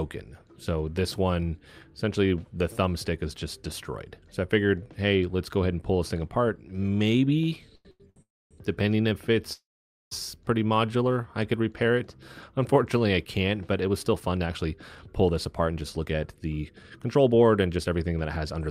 broken. So this one, essentially the thumbstick is just destroyed. So I figured, hey, let's go ahead and pull this thing apart. Maybe Depending if it's pretty modular, I could repair it. Unfortunately, I can't, but it was still fun to actually pull this apart and just look at the control board and just everything that it has under